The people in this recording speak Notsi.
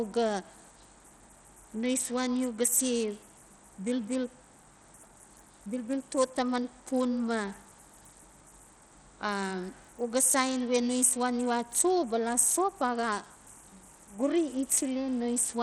u ga, no isuan u gase bilbil bilbilto taman pun ma u ga saen we no isuan u a cho bala sop axa guri i chilen no isuan